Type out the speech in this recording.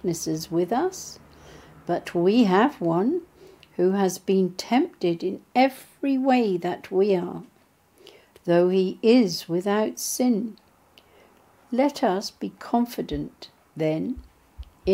weaknesses with us, but we have one who has been tempted in every way that we are, though he is without sin. Let us be confident then,